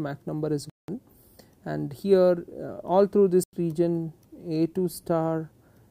Mach number is 1 and here uh, all through this region a2 star